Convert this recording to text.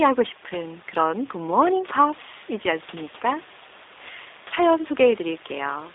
하고 싶은 그런 굿모닝 팝스이지 않습니까? 사연 소개해 드릴게요.